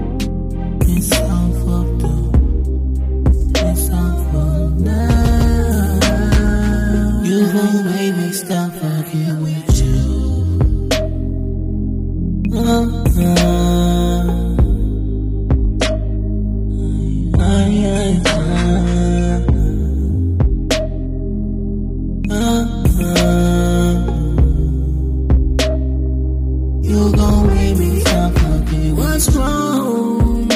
stop fucking with you. Uh -huh. Ay, ay, ay. Uh -huh. You What's wrong,